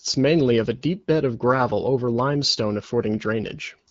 mainly of a deep bed of gravel over limestone affording drainage.